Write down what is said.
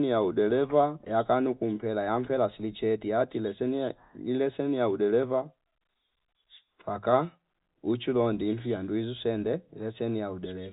yua udereva yakanu kumpera yampera sini cheti hati leseni ye ileseni ya udeleva paka uchulo ndiki yandwizu sende leseni ya udeleva